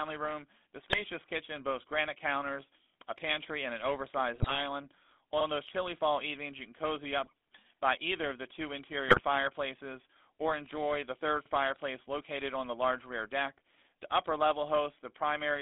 family room. The spacious kitchen boasts granite counters, a pantry, and an oversized island. On those chilly fall evenings, you can cozy up by either of the two interior fireplaces or enjoy the third fireplace located on the large rear deck. The upper level hosts the primary